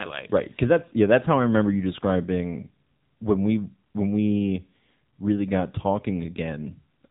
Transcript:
life. Right, because that's yeah, that's how I remember you describing when we when we really got talking again